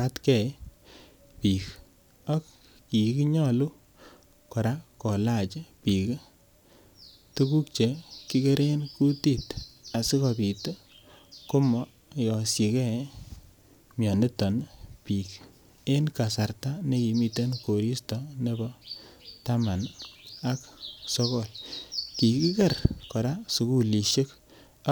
kokatkei piik ak kikinyolu kora kolach piik tukuk chekikeren kutiit asikopit koma yosyikei mioniton piik en kasarta nekimiten koristo nepo taman ak sokol kikiker kora sukulishek